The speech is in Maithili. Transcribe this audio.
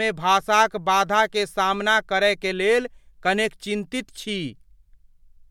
भाषाक बाधा के सामना करय के लेल कनेक चिन्तित छी।